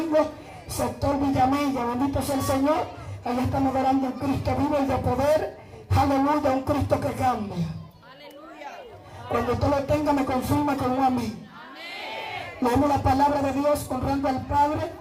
sector Villamella, bendito sea el Señor, ahí estamos orando en Cristo vivo y de poder, Aleluya, un Cristo que cambia. Aleluya. Cuando usted lo tenga, me confirma con un amén. Leemos la palabra de Dios honrando al Padre,